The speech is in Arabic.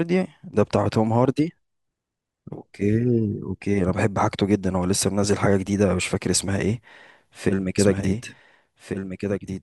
هاردي ده بتاع توم هاردي اوكي اوكي انا بحب حاجته جدا هو لسه منزل حاجه جديده مش فاكر اسمها ايه فيلم كده جديد